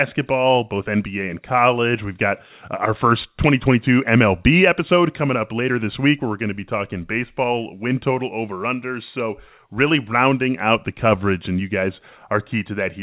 basketball, both NBA and college. We've got uh, our first 2022 MLB episode coming up later this week, where we're going to be talking baseball win total over unders. So really rounding out the coverage, and you guys are key to that